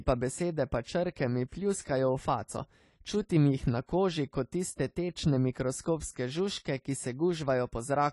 pa besede pa črke mi pljuskajo v faco, čutim jih na koži ko tiste tečne mikroskopske žužke, ki se gužvajo po zraku